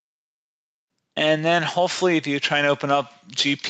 And then hopefully if you try and open up GP